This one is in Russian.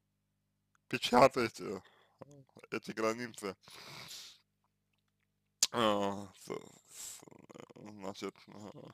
печатаете а, эти границы, э, с, с, значит,